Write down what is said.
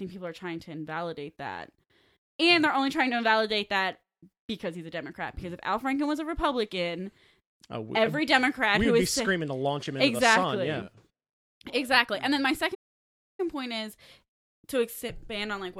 think people are trying to invalidate that and mm. they're only trying to invalidate that because he's a democrat because if al franken was a republican uh, we, every democrat we would be screaming to launch him into exactly. the sun yeah exactly and then mm. my second point is to expand on like